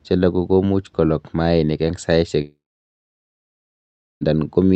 che loogu komuch kolog mainik en saisiek ngandan komi